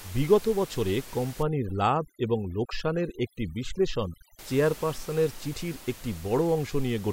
বিগত বছরে কোম্পানির লাভ এবং লোকসানের একটি বিশ্লেষণ, চেয়ারপার্সনের চিঠির একটি বড় অংশ নিয়ে